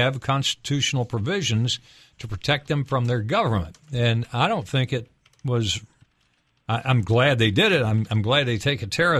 have constitutional provisions to protect them from their government. And I don't think it was. I, am glad they did it. I'm, I'm glad they take a terrorist